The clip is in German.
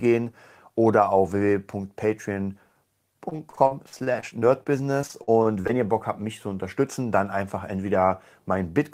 gehen oder auf www.patreon.com slash nerdbusiness. Und wenn ihr Bock habt, mich zu unterstützen, dann einfach entweder meinen